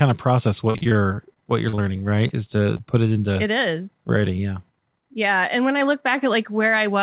kind of process what you're what you're learning right is to put it into it is writing yeah yeah and when i look back at like where i